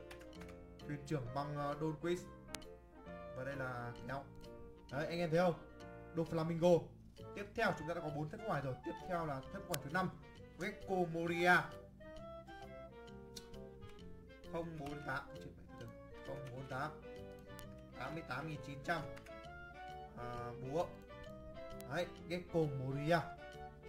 Thuyền trưởng bằng uh, Don Quiz Và đây là kéo Đấy anh em thấy không Don Flamingo tiếp theo chúng ta đã có bốn thất ngoại rồi tiếp theo là thất ngoại thứ năm Gecko Moria 048 048 88.900 à, búa Đấy, Gecko Moria